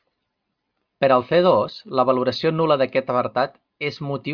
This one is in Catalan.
Per al C dos, la valoració nul·la d'aquest apartat és motiu